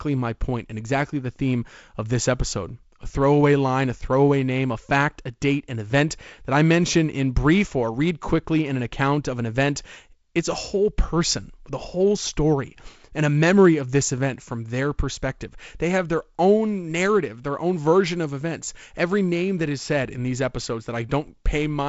my point and exactly the theme of this episode. A throwaway line, a throwaway name, a fact, a date, an event that I mention in brief or read quickly in an account of an event. It's a whole person, the whole story and a memory of this event from their perspective. They have their own narrative, their own version of events. Every name that is said in these episodes that I don't pay mind